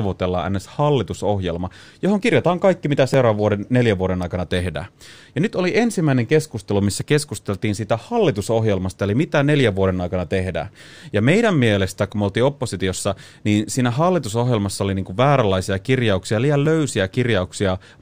neuvotellaan ns. hallitusohjelma, johon kirjataan kaikki, mitä seuraavan vuoden, neljän vuoden aikana tehdään. Ja nyt oli ensimmäinen keskustelu, missä keskusteltiin sitä hallitusohjelmasta, eli mitä neljän vuoden aikana tehdään. Ja meidän mielestä, kun me oltiin oppositiossa, niin siinä hallitusohjelmassa oli niinku vääränlaisia kirjauksia, liian löysiä kirjauksia